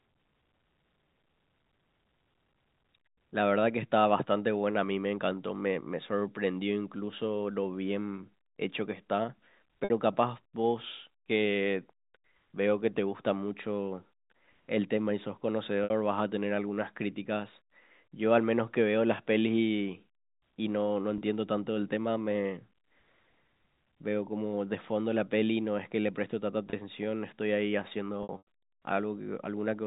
La verdad que está bastante buena, a mí me encantó, me, me sorprendió incluso lo bien hecho que está, pero capaz vos que veo que te gusta mucho el tema y sos conocedor, vas a tener algunas críticas. Yo al menos que veo las pelis y, y no, no entiendo tanto del tema, me veo como de fondo la peli, no es que le presto tanta atención, estoy ahí haciendo algo, que- alguna que